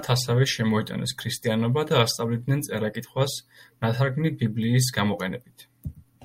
ასევე შემოიტანეს ქრისტიანობა და ასწავლიდნენ წერა-კითხვას ნათარგმნი ბიბლიის გამოყენებით.